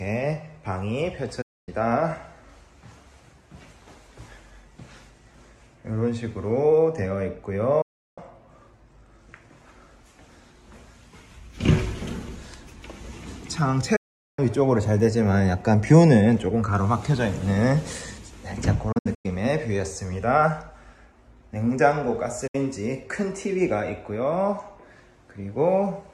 이렇게 방이 펼쳐집니다. 이런 식으로 되어 있고요 창 채광은 위쪽으로 잘 되지만 약간 뷰는 조금 가로막혀져 있는 살짝 그런 느낌의 뷰였습니다 냉장고 가스레인지 큰 TV가 있고요 그리고